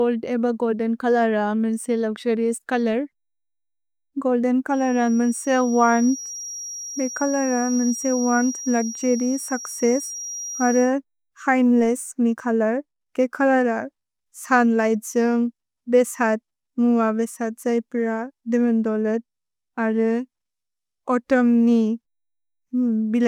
Gold एब golden colour, म्न् से लक्जेर्येस् कलर्। गोल्देन् कलर, म्न् से वर्न्थ्। भे कलर, म्न् से वर्न्थ्, लक्जेर्य्, सुच्चेस्स्। अर्रे, हिन्द्लेस्स्, मे कलर्, के कलर। सन् लैजेम्, बेशत्, मुअ बेशत्, जैप्र, देमोन्दोलेत्। अर्रे, ओतम्नि, बिलय्